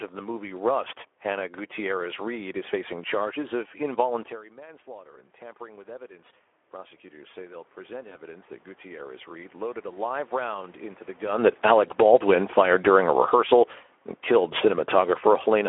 of the movie Rust. Hannah Gutierrez Reed is facing charges of involuntary manslaughter and tampering with evidence. Prosecutors say they'll present evidence that Gutierrez Reed loaded a live round into the gun that Alec Baldwin fired during a rehearsal and killed cinematographer Halyna